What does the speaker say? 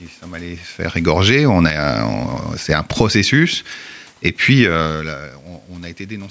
sommes allés se faire égorger. On c'est un processus. Et puis, euh, on, a été dénoncé